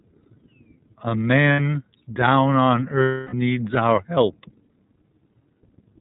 A man down on earth needs our help.